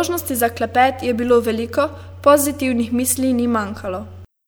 Priložnosti za klepet je bilo veliko, pozitivnih misli ni manjkalo.